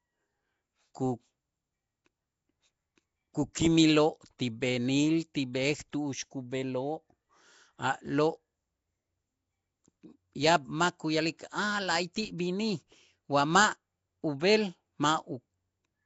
kukimiloo' ti b'enil ti b'ej tu'ux kub'eloo' a'lo' yaab' mak kuya'lik ah la'ayti' b'inij wa ma' ub'el ma' u-